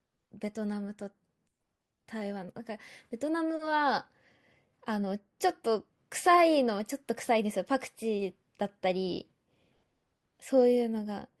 ベトナムと台湾。なんかベトナムはあの、ちょっと臭いのはちょっと臭いですよ。パクチーだったり、そういうのが。